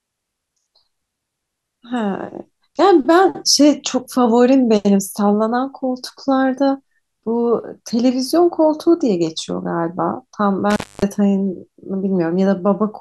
Ha. Yani ben şey çok favorim benim sallanan koltuklarda bu televizyon koltuğu diye geçiyor galiba. Tam ben detayını bilmiyorum ya da baba